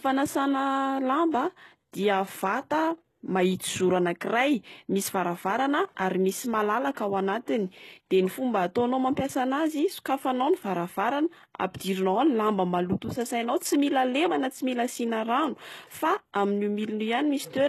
fanasana lamba a, dia vata mahitsy zoro anakiray. Misy varavarana ary misy malalaka ao anatiny. De ny fomba ataonao mampiasa an'azy: sokafanao ny varavarana, ampidiranao ao ny lamba maloto ho sasainao. Tsy mila lemana tsy mila asiana rano. Fa amin'io milina io ihany misy